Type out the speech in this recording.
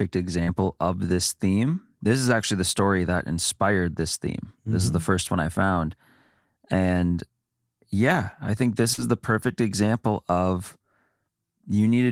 example of this theme. This is actually the story that inspired this theme. Mm-hmm. This is the mm-hmm. first one I found. And yeah, I think this is the perfect example of you need to